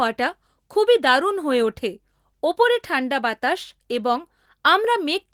খুবই দারুন হয়ে ওঠে, ওপরে ঠাণ্ডা বাতাস এবং আমরা মেঘকেও